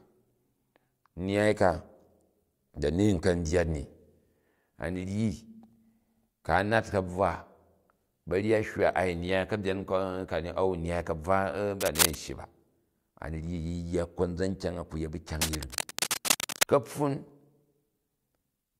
nnyyani ka da ni nka n dyat ni a ni ryi, ku̱ a nat ka̱bvwa banyet hywa n nyyai u ka̱byen kani, au n nyyai ka̱bvwa kani, an shyi ba. A ni ryi yi yya konzan kyana, a ku yet bu kyang yring. Ka̱ofun